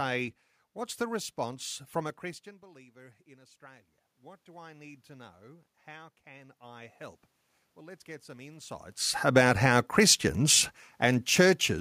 say, What's the response from a Christian believer in Australia? What do I need to know? How can I help? Well, let's get some insights about how Christians and churches